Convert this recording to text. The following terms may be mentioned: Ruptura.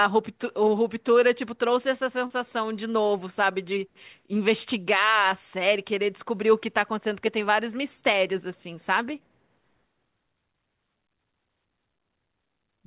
ruptu- o Ruptura, tipo, trouxe essa sensação de novo, sabe? De investigar a série, querer descobrir o que tá acontecendo, porque tem vários mistérios, assim, sabe?